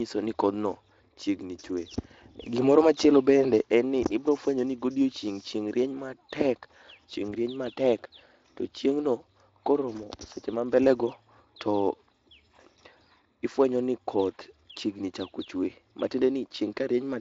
ni kodhno chiegni chwe. Gimoro machielo bende enni ibiro fwenyo ni godiochieng' chieng' rieny matek chieng' rieny matek to chieng' no koromo seche mambele go to ifwenyo ni koth chiegni chako chwe. Matiende ni chieng' ka rieny